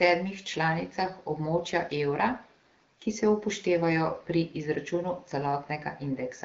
sedmih članicah območja evra, ki se upoštevajo pri izračunu celotnega indeksa.